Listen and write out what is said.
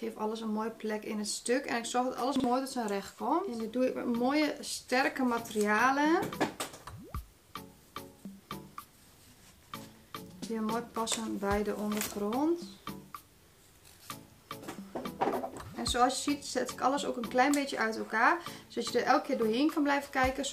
geef alles een mooie plek in het stuk. En ik zorg dat alles mooi tot zijn recht komt. En dit doe ik met mooie sterke materialen. die mooi passen bij de ondergrond. En zoals je ziet zet ik alles ook een klein beetje uit elkaar. Zodat je er elke keer doorheen kan blijven kijken. Zo